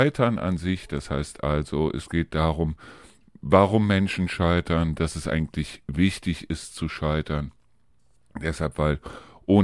Scheitern an sich, das heißt also, es geht darum, warum Menschen scheitern, dass es eigentlich wichtig ist zu scheitern. Deshalb, weil ohne